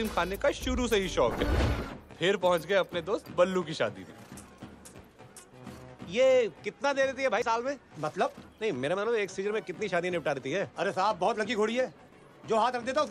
खाने का शुरू से ही शौक है फिर पहुंच गए अपने दोस्त बल्लू की शादी में ये कितना दे देती है भाई साल में मतलब नहीं मेरा मतलब एक सीजन में कितनी शादी निपटा देती है अरे साहब बहुत लकी घोड़ी है जो हाथ रख देता है उसकी